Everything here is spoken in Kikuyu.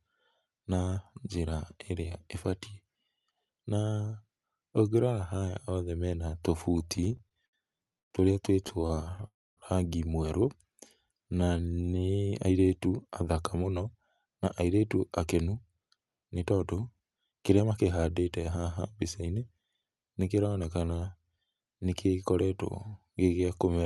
na njĩra ĩrĩa ĩbatiĩ. Na, ũngĩrora haha othe mena tũbuti tũrĩa twĩ twa rangi mwerũ na nĩ airĩtu athaka mũno, na airĩtu akenu nĩtondũ kĩrĩa makĩhandĩte haha mbica-inĩ nĩkĩronekana nĩkĩoretwo gĩ gĩa kũmera